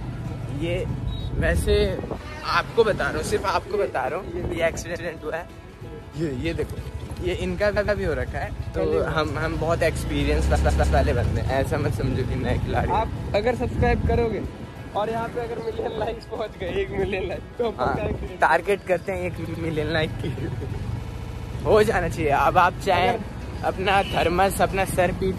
ये वैसे आपको बता रहा हूँ सिर्फ आपको बता रहा हूँ ये एक्सीडेंट हुआ है ये ये देखो ये इनका भी हो रखा है तो हम हम बहुत एक्सपीरियंस वाले बंदे हैं ऐसा मत समझो कि नए खिलाड़ी आप अगर सब्सक्राइब करोगे और यहाँ पे अगर मिलियन लाइक्स पहुँच गए एक मिलियन लाइक तो हाँ, टारगेट करते हैं एक मिलियन लाइक की हो जाना चाहिए अब आप चाहे अपना थर्मस अपना सर पीटो